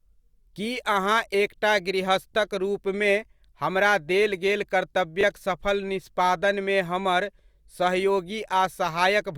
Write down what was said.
कि अहाँ एकटा गृहस्थक रूपमे हमरा देल गेल कर्तव्यक सफल निष्पादनमे हमर सहयोगी आ सहायक